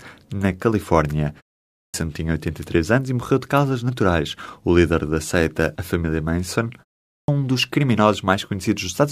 na Califórnia. Mason tinha 83 anos e morreu de causas naturais. O líder da seita, a família Mason, um dos criminosos mais conhecidos dos Estados